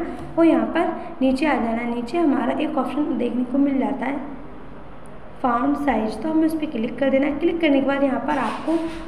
और यहाँ पर नीचे आ जाना नीचे हमारा एक ऑप्शन देखने को मिल जाता है फाउंड साइज तो हमें उस पर क्लिक कर देना क्लिक करने के बाद यहाँ पर आपको